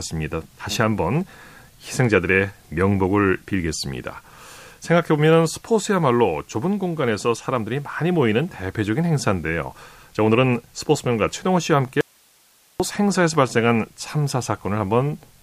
다녀갔습니다. 다시 한번 희생자들의 명복을 빌겠습니다. 생각해보면 스포츠야말로 좁은 공간에서 사람들이 많이 모이는 대표적인 행사인데요. 자, 오늘은 스포츠명가 최동호 씨와 함께 스포츠 행사에서 발생한 참사 사건을 한번